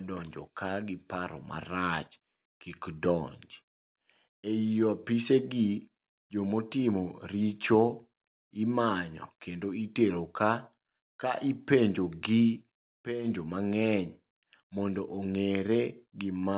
donjo ka gi paro marach kik donj. Ei apisegi jomotimo richo imanyo kendo iteroka, ka ipenjogi penjo mang'eny mondo ong'ere gima